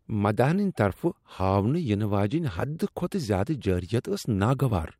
مداحن ہنٛد طرفہٕ ہاونہٕ ینہٕ واجیٚنۍ حد کھوتہٕ زیادٕ جارحیت ٲس ناگوار۔